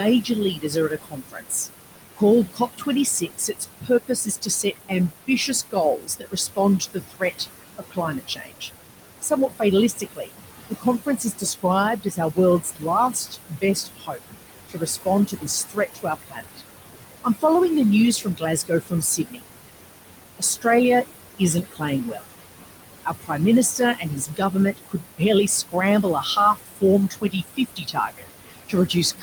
major leaders are at a conference. Called COP26, its purpose is to set ambitious goals that respond to the threat of climate change. Somewhat fatalistically, the conference is described as our world's last best hope to respond to this threat to our planet. I'm following the news from Glasgow from Sydney. Australia isn't playing well. Our Prime Minister and his government could barely scramble a half formed 2050 target to reduce carbon